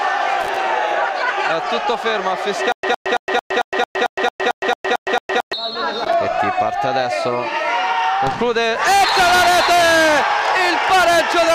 è tutto fermo ha fischiato Ferretti parte adesso conclude ecco la rete il pareggio